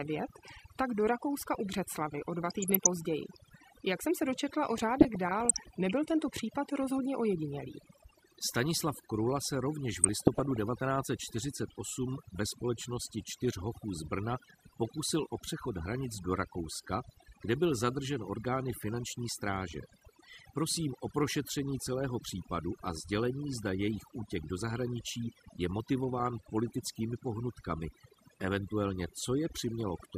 tak do Rakouska u Břeclavy o dva týdny později. Jak jsem se dočetla o řádek dál, nebyl tento případ rozhodně ojedinělý. Stanislav Krula se rovněž v listopadu 1948 ve společnosti čtyř hochů z Brna pokusil o přechod hranic do Rakouska, kde byl zadržen orgány finanční stráže. Prosím o prošetření celého případu a sdělení, zda jejich útěk do zahraničí je motivován politickými pohnutkami, eventuálně co je přimělo k